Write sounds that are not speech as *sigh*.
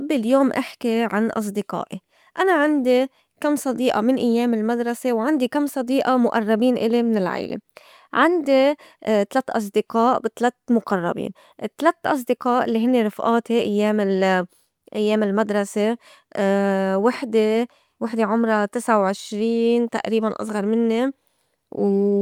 اليوم إحكي عن أصدقائي أنا عندي كم صديئة من إيّام المدرسة وعندي كم صديئة مُئرّبين إلي من العيلة، عندي *hesitation* تلات أصدقاء وتلات مقرّبين، اتلات أصدقاء الّي هنّي رفئاتي إيّام- ال- إيّام المدرسة *hesitation* وحدة- وحدة عُمرا تسعة وعشرين تئريباً أزغر منّي و